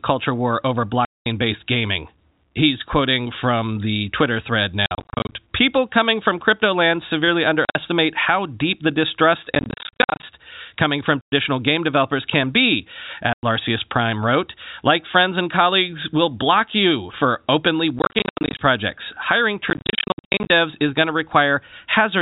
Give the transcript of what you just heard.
culture war over blockchain based gaming he's quoting from the Twitter thread now, quote, people coming from crypto land severely underestimate how deep the distrust and disgust coming from traditional game developers can be, at Larcius Prime wrote. Like friends and colleagues will block you for openly working on these projects. Hiring traditional game devs is going to require hazard